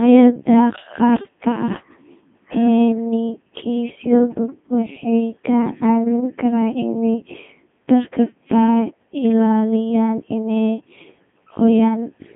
Noocyada gaarka ah ee nigisyadu waxay kaa caawin karaan inay dharka ka ilaaliyaan inay qoyaan.